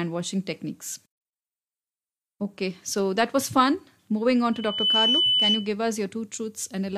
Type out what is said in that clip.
hand washing techniques. Okay, so that was fun. Moving on to Dr. Carlo, can you give us your two truths and a